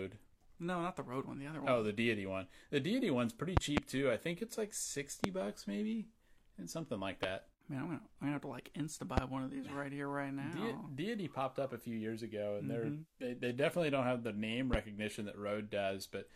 no, not the rode one. The other oh, one. Oh, the deity one. The deity one's pretty cheap too. I think it's like sixty bucks, maybe, and something like that. Man, I'm gonna, I'm gonna have to like insta buy one of these right here, right now. De- deity popped up a few years ago, and mm-hmm. they're they, they definitely don't have the name recognition that Rode does, but